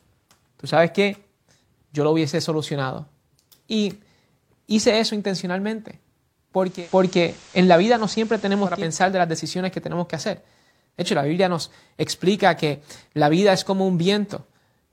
tú sabes que yo lo hubiese solucionado. Y hice eso intencionalmente, porque en la vida no siempre tenemos tiempo para pensar de las decisiones que tenemos que hacer. De hecho, la Biblia nos explica que la vida es como un viento